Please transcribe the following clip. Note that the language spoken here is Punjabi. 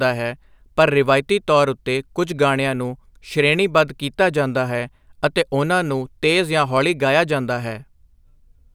ਹੈ, ਪਰ ਰਵਾਇਤੀ ਤੌਰ ਉੱਤੇ ਕੁਝ ਗਾਣਿਆਂ ਨੂੰ ਸ਼੍ਰੇਣੀਬੱਧ ਕੀਤਾ ਜਾਂਦਾ ਹੈ ਅਤੇ ਉਨ੍ਹਾਂ ਨੂੰ ਤੇਜ਼ ਜਾਂ ਹੌਲੀ ਗਾਇਆ ਜਾਂਦਾ ਹੈ।